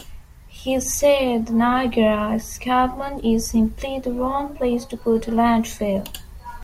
He said, The Niagara Escarpment is simply the wrong place to put a landfill.